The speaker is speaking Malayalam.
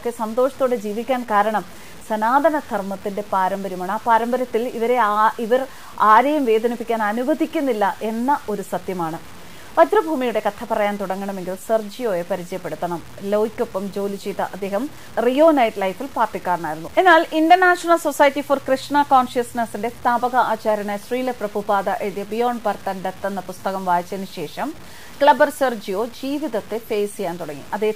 ഒക്കെ സന്തോഷത്തോടെ ജീവിക്കാൻ കാരണം സനാതന പാരമ്പര്യമാണ് ആ പാരമ്പര്യത്തിൽ ഇവരെ ഇവർ ആരെയും വേദനിപ്പിക്കാൻ അനുവദിക്കുന്നില്ല എന്ന ഒരു സത്യമാണ് വജ്രഭൂമിയുടെ കഥ പറയാൻ തുടങ്ങണമെങ്കിൽ സെർജിയോയെ പരിചയപ്പെടുത്തണം ലോയ്ക്കൊപ്പം ജോലി ചെയ്ത അദ്ദേഹം റിയോ നൈറ്റ് ലൈഫിൽ പാർട്ടിക്കാരനായിരുന്നു എന്നാൽ ഇന്റർനാഷണൽ സൊസൈറ്റി ഫോർ കൃഷ്ണ കോൺഷ്യസ്നെസിന്റെ സ്ഥാപക ആചാര്യനായ ശ്രീല പ്രഭുപാത എഴുതിയ ബിയോണ്ട് ബർത്ത് ആൻഡ് ഡെത്ത് എന്ന പുസ്തകം വായിച്ചതിന് ശേഷം ക്ലബർ സെർജിയോ ജീവിതത്തെ ഫേസ് ചെയ്യാൻ തുടങ്ങി